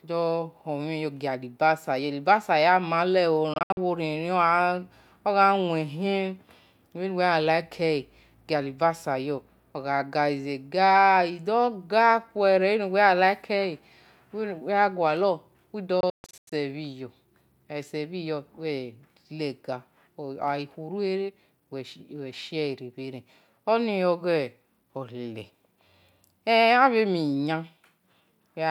Odo-ho-umhen yo gin libase yo, alibasa ayam ama len no na rien-rien oo ogho wi-hin bhe-nuwe khian ya like ele ogha-gha ogha ze gha ogha-edo-gha khere bhe nuwe ya like ele uwi da sebhi yo ogha khieru kere uwi shie re bhe ren oni oghi olele abhe